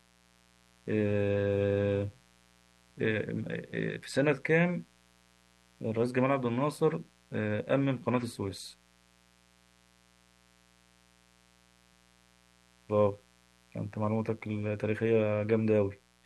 إيه إيه إيه في سنة كام الرئيس جمال عبد الناصر إيه أمم قناة السويس برافو انت معلوماتك التاريخية جامدة أوي